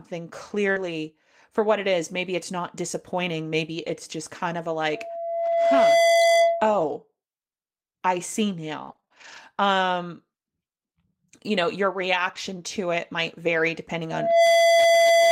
something clearly for what it is. Maybe it's not disappointing. Maybe it's just kind of a like, huh, oh, I see now. Um, you know, your reaction to it might vary depending on, you know, what the situation is